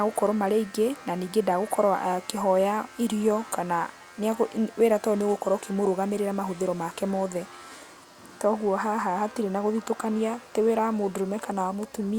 nĩmagũkorwo marĩ aingĩ, na ningĩ ndagũkorwo akĩhoya irio kana nĩegũ wĩra ta ũyũ nĩũgũkorwo ũkĩmũrũgamĩrĩra mahũthĩro make mothe. Toguo haha hatirĩ na gũthitũkania atĩ wĩra wa mũndũrũme kana wa mũtumia,